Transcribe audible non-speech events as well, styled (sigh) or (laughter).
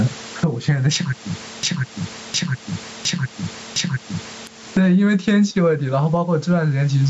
(laughs) 我现在在想对，因为天气问题，然后包括这段时间其实